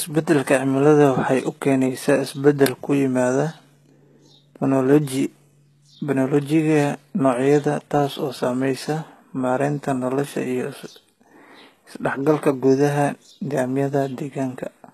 Isbeddelka cimiladu waxa uu keenayaa isbeddel ku yimaada phenology-ga noocyada, taas oo saamaysa meertada noloshooda iyo is-dhexgalka gudaha nidaamyada deegaanka.